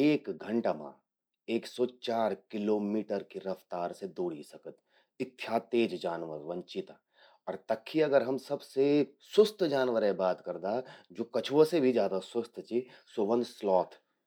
एक घंटा मां 104 किलोमीटर की रफ्तार से दौड़ी सकद। इथ्या तेज जानवर ह्वोंद चीता। तक्खि अगर हम सबसे सुस्त जानवरे बात करदा, जो कछुआ से भी ज्यादा सुस्त चि, स्वो ह्वंद स्लॉथ।